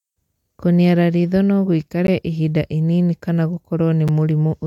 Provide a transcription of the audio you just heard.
Kũniara ritho no gũikare ihinda inini kana gũkorwo nĩ mũrimũ